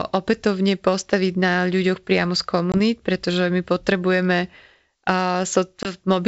opätovne postaviť na ľuďoch priamo z komunít, pretože my potrebujeme a so to